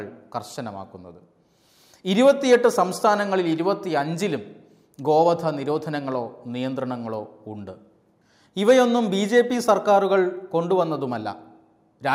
കർശനമാക്കുന്നത് ഇരുപത്തിയെട്ട് സംസ്ഥാനങ്ങളിൽ ഇരുപത്തി അഞ്ചിലും ഗോവധ നിരോധനങ്ങളോ നിയന്ത്രണങ്ങളോ ഉണ്ട് ഇവയൊന്നും ബി ജെ പി സർക്കാരുകൾ കൊണ്ടുവന്നതുമല്ല